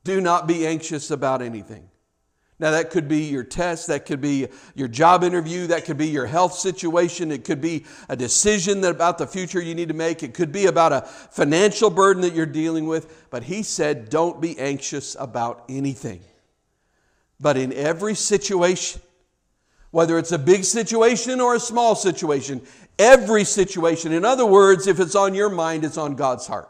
Do not be anxious about anything. Now, that could be your test, that could be your job interview, that could be your health situation, it could be a decision that about the future you need to make, it could be about a financial burden that you're dealing with. But he said, Don't be anxious about anything. But in every situation, whether it's a big situation or a small situation, every situation. In other words, if it's on your mind, it's on God's heart.